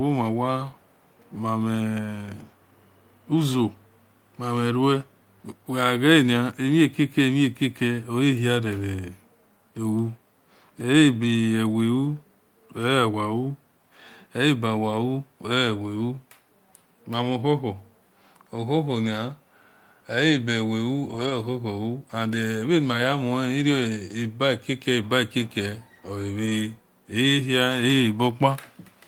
mawovawia mave uzeo mave eroe weavoani amikake anikake oahirere u-u eabiwie u-u eawiau eaba-wia u wana wie u mamu hu-hu o hu hunni eaba wia u earo huhu u and vanimayamani ebia akeke oava ahia aebipa